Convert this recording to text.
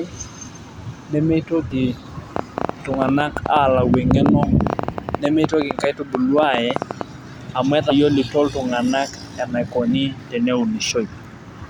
nimitoki ltunganak alau engeno nemitoki nkaitubulu aye amu etayioloto ltunganak eniko peunishoi